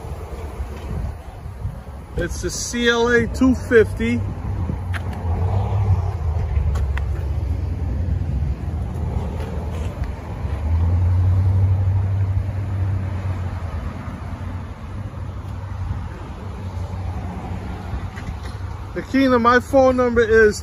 It's a CLA 250. Akina, my phone number is